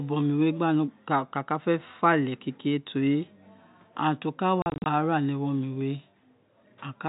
ọbọn wé gba no kákà fe fá le keke re téri aghan to ka wa gba rani ewo nii wé aghan ka